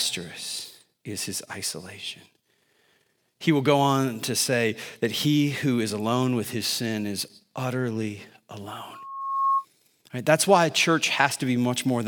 disastrous is his isolation. He will go on to say that he who is alone with his sin is utterly alone. Right? That's why a church has to be much more than